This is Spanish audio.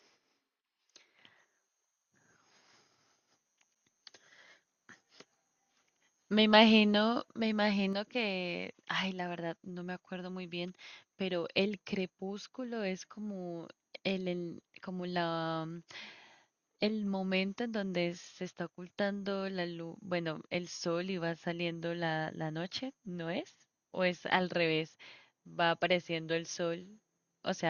Me imagino, me imagino que, ay, la verdad, no me acuerdo muy bien, pero el crepúsculo es como el, el- como la, el momento en donde se está ocultando la luz, bueno, el sol y va saliendo la, la noche, ¿no es? ¿O es al revés? Va apareciendo el sol, o sea,